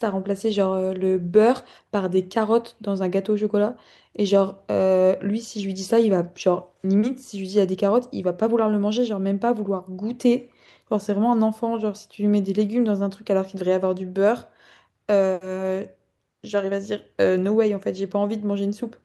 à remplacer, genre, euh, le beurre par des carottes dans un gâteau au chocolat. Et genre, euh, lui, si je lui dis ça, il va, genre, limite, si je lui dis il y a des carottes, il va pas vouloir le manger, genre, même pas vouloir goûter. Genre, c'est vraiment un enfant, genre, si tu lui mets des légumes dans un truc alors qu'il devrait y avoir du beurre euh, j'arrive à se dire euh, no way en fait j'ai pas envie de manger une soupe